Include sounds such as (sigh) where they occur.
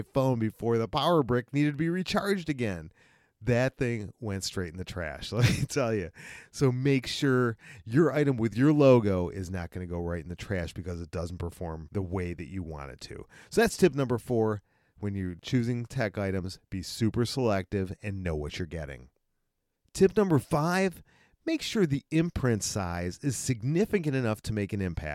phone before the power brick needed to be recharged again that thing went straight in the trash, (laughs) let me tell you. So make sure your item with your logo is not going to go right in the trash because it doesn't perform the way that you want it to. So that's tip number four when you're choosing tech items, be super selective and know what you're getting. Tip number five make sure the imprint size is significant enough to make an impact.